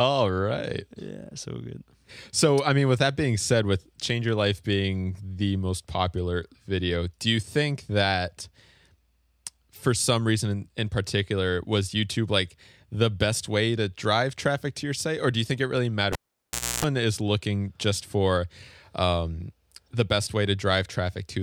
All right. Yeah, so good. So, I mean, with that being said, with Change Your Life being the most popular video, do you think that for some reason in, in particular was YouTube like the best way to drive traffic to your site? Or do you think it really matters? someone is looking just for um, the best way to drive traffic to